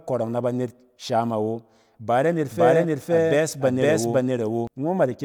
kↄrↄng nabanet shaam awo. Ba ayɛt anet fɛ abɛ banet awo, ngↄn, ngↄn ma de kyem